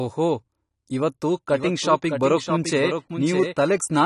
ಓಹೋ! ಇವತ್ತು ಕಟಿಂಗ್ ಷಾಪಿಗ್ ಬರೋಕ್ಮುಂಚೆ ನೀವು ತಲೆಗ್ ಸ್ನಾನ